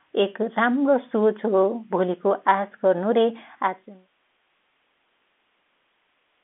एक राम्णो सोच हो ऽ भोलीको आश गर्नु रे आच मेहेनत गर्नु हो जसो मुलाई लाग्दो छ ।